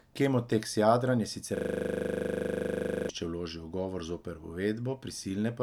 Kemoteks Jadran je sicer sodišče vložil ugovor zoper uvedbo prisilne